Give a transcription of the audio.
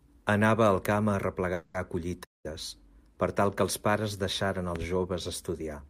Anava al camp a arreplegar collites, per tal que els pares deixaren als joves estudiar.